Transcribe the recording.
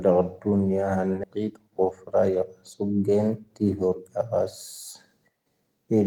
ⵀⴰⵏⴰⵏ ⴷⵓⵏⵢⴰ ⵢⴰⵇⵇⵉⵜⵡⴰⵇⴼⴰ ⵢⴰⴽⵙⵓⵎ ⴳⴻ ⴱⵉⵍⵓⵜ ⴰⵏⴻ